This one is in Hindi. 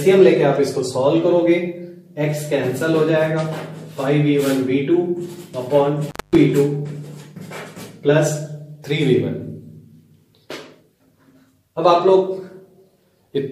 एलसीएम लेके आप इसको सॉल्व करोगे एक्स कैंसल हो जाएगा five V one V two upon V two plus three V one अब आप लोग इतने